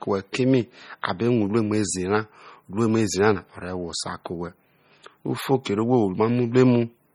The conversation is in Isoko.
ke̱ owhe keme a be rue̱ uruemu ezi ra uruemu ezi ra na ọ re hwosa ke̱ owhe̱ u fo kere ohwo owo omumo̱ uruemu